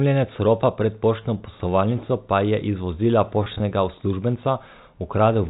Osumljenec ropa pred poštno poslovalnico pa je iz vozila poštnega uslužbenca ukradel